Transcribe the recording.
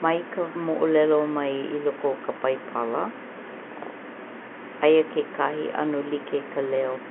mai ka mo'olelo mai i loko o ka baibala... Aia ke kahi 'ano like ka leo